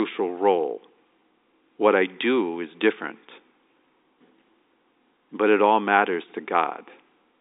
crucial role. What I do is different, but it all matters to God